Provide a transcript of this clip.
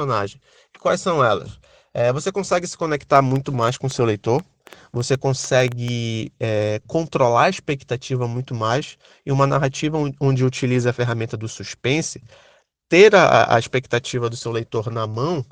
personagem. E quais são elas? É, você consegue se conectar muito mais com o seu leitor, você consegue é, controlar a expectativa muito mais, e uma narrativa onde utiliza a ferramenta do suspense, ter a, a expectativa do seu leitor na mão